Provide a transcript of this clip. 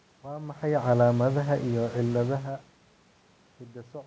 Waa maxay calaamadaha iyo calaamadaha cilladaha hidda-socodka